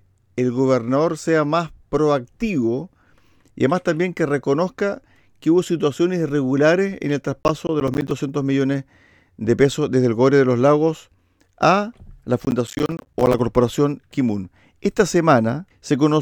el gobernador sea más proactivo y además también que reconozca que hubo situaciones irregulares en el traspaso de los 1.200 millones de pesos desde el Gore de los Lagos a la fundación o a la corporación Kimun. Esta semana se